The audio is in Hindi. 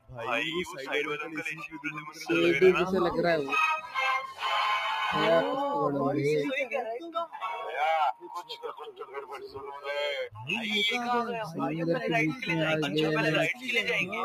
जैसे लग रहा है वो कुछ तो गड़बड़ भाई ये कहां है राइट के लिए जाएंगे